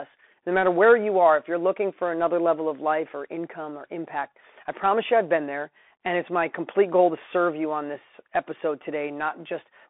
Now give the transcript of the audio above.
no matter where you are, if you're looking for another level of life or income or impact, I promise you I've been there. And it's my complete goal to serve you on this episode today, not just